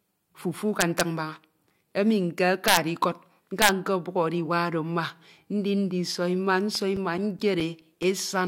fufu ke ntiñ mbaña emi nkekade ikọd nka nkebukhọre iwa oro mma ndi ndisọi mma, nsoị mma nyed e esana